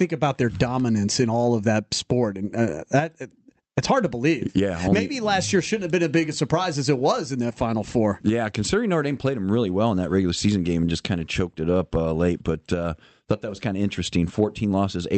think about their dominance in all of that sport, and uh, that it's hard to believe. Yeah. Only, Maybe last year shouldn't have been as big a surprise as it was in that Final Four. Yeah, considering Notre Dame played them really well in that regular season game and just kind of choked it up uh, late, but uh, thought that was kind of interesting. 14 losses, eight